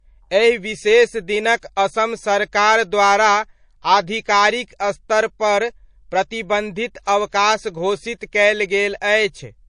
एहि विशेष दिनक असम सरकार द्वारा आधिकारिक स्तरपर प्रतिबन्धित अवकाश घोषित कयल गेल अछि।